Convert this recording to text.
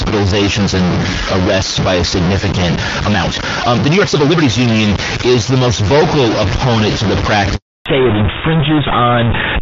hospitalizations and arrests by a significant amount. Um, the New York Civil Liberties Union is the most vocal opponent to the practice. say it infringes on